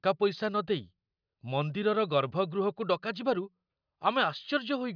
ଟଙ୍କାପଇସା ନଦେଇ ମନ୍ଦିରର ଗର୍ଭଗୃହକୁ ଡକାଯିବାରୁ ଆମେ ଆଶ୍ଚର୍ଯ୍ୟ